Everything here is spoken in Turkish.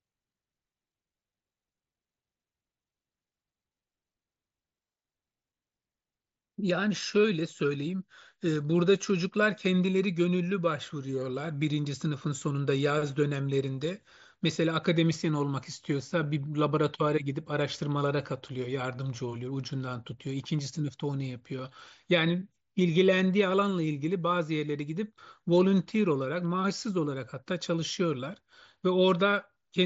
Yani şöyle söyleyeyim, e, burada çocuklar kendileri gönüllü başvuruyorlar birinci sınıfın sonunda yaz dönemlerinde. Mesela akademisyen olmak istiyorsa bir laboratuvara gidip araştırmalara katılıyor, yardımcı oluyor, ucundan tutuyor. İkinci sınıfta onu yapıyor. Yani ilgilendiği alanla ilgili bazı yerlere gidip volunteer olarak, maaşsız olarak hatta çalışıyorlar. Ve orada